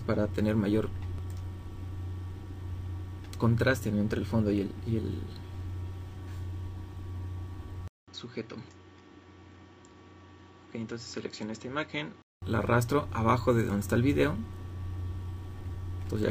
para tener mayor contraste entre el fondo y el, sujeto. entonces selecciono esta imagen, la arrastro abajo de donde está el video. Entonces pues ya